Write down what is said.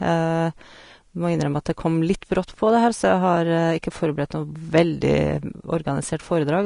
Må innrømme at det kom litt brått på, det her, så jeg har ikke forberedt noe veldig organisert foredrag.